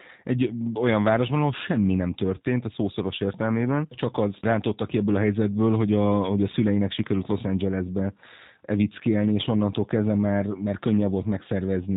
Egy olyan városban, ahol semmi nem történt a szószoros értelmében, csak az rántotta ki ebből a helyzetből, hogy a, hogy a szüleinek sikerült Los Angelesbe evickélni, és onnantól kezdve már mert könnyebb volt megszervezni